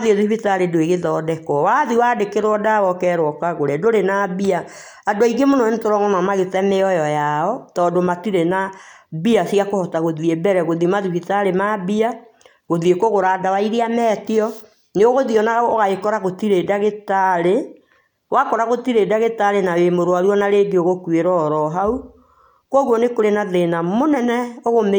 thibitarĩ ndwĩgĩthondekwo. Wathiĩ waandĩkĩrwo ndawa ũkeerwo ũkagũre, ndũrĩ na mbia. Andũ aingĩ mũno nĩ tũraóna magĩte mĩoyo yao tondũ matirĩ na mbia cia kũhota gũthiĩ mbere, gũthi mathibitarĩ ma mbia, gũthiĩ kũgũra ndawa iria meetio. Nĩ ũgũthiĩ o na ũgagĩkora gũtirĩ ndagĩtarĩ. Wakora gũtirĩ ndagĩtarĩ na wĩ mũrũaru o na rĩngĩ ũgũkũĩra oro hau. Kwoguo nĩ kũrĩ na thĩna mũnene ũgũmĩire